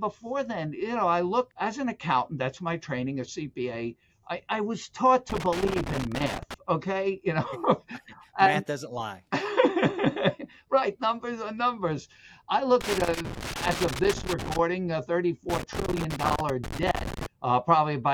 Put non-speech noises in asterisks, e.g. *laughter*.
before then. You know, I look as an accountant, that's my training, a CPA. I, I was taught to believe in math, okay? You know, *laughs* math doesn't lie. *laughs* right, numbers are numbers. I look at a as of this recording, a $34 trillion debt uh, probably by